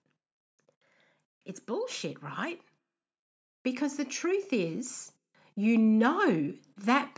it's bullshit, right? Because the truth is, you know that